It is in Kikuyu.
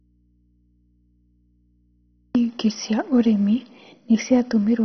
mũthingi cia ũrĩmi nĩ ciatũmĩrwo